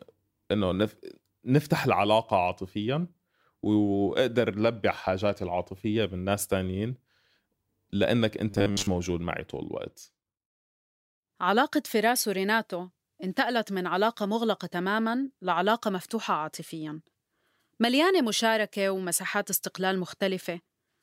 إنه نفتح العلاقة عاطفياً واقدر لبع حاجاتي العاطفيه من ناس تانيين لانك انت مش موجود معي طول الوقت علاقه فراس وريناتو انتقلت من علاقه مغلقه تماما لعلاقه مفتوحه عاطفيا مليانه مشاركه ومساحات استقلال مختلفه